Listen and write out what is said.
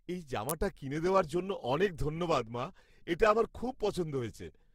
এই জামাটা কিনে দেওযার জন্য অনেক ধন্যবাদ, মা! এটা আমার খুব পছন্দ হয়েছে।